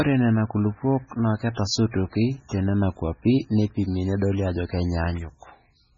Ore Nena kulupuok naa ketasotuoki te Nena kwapi neipimi nedoli ajo kenyaanyuk.